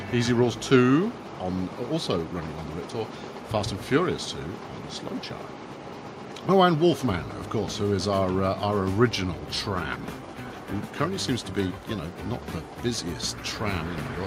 Easy Rules 2 on also running on the Riptor, Fast and Furious 2 on the Slow Chai. Oh, and Wolfman, of course, who is our uh, our original tram. who currently seems to be, you know, not the busiest tram in the